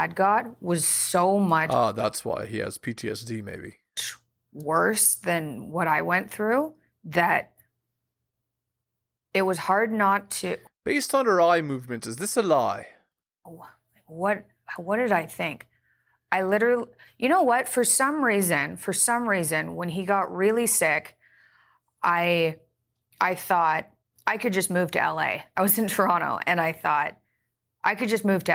got was so much. Ah, that's why he has PTSD, maybe. Worse than what I went through, that it was hard not to. Based on her eye movements, is this a lie? Oh what what did I think? I literally, you know what? For some reason, for some reason, when he got really sick, I I thought I could just move to LA. I was in Toronto and I thought I could just move to